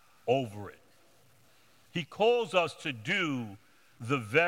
over it. He calls us to do the